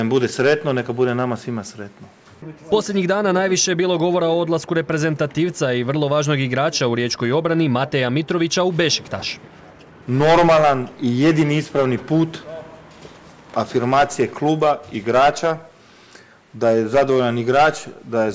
im bude sretno, neka bude nama svima sretno. Posljednjih dana najviše je bilo govora o odlasku reprezentativca i vrlo važnog igrača u riječkoj obrani Mateja Mitrovića u Bešiktaš. Normalan i jedini ispravni put afirmacije kluba, igrača, da je zadovoljan igrač, da je